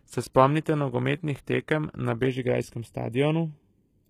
Se spomnite nogometnih tekem na bežigrajskem stadionu?